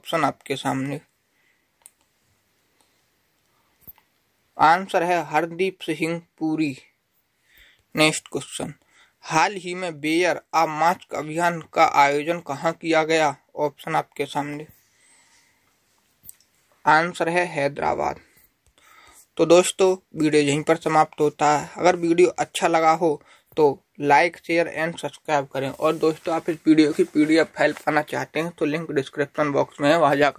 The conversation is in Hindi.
ऑप्शन आपके सामने आंसर है हरदीप सिंह पुरी नेक्स्ट क्वेश्चन हाल ही में बेयर आ मास्क अभियान का आयोजन कहाँ किया गया ऑप्शन आपके सामने आंसर है हैदराबाद तो दोस्तों वीडियो यहीं पर समाप्त होता है अगर वीडियो अच्छा लगा हो तो लाइक शेयर एंड सब्सक्राइब करें और दोस्तों आप इस वीडियो की पी डी फाइल पाना चाहते हैं तो लिंक डिस्क्रिप्शन बॉक्स में है वहाँ जाकर